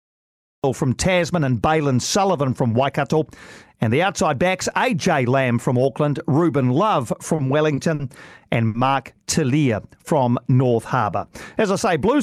from Tasman and Balin Sullivan from Waikato. And the outside backs, AJ Lam from Auckland, Ruben Love from Wellington, and Mark Telea from North Harbour. As I say, Blues